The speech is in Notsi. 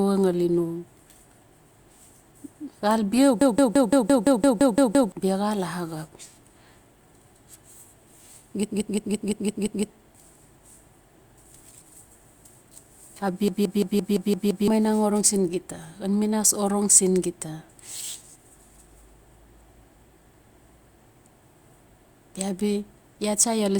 buxa ngali no. Xal bia bia xal axap. Gita abia mamainang oreng sin gita xanminas orong sin gita bia bi ya cha ya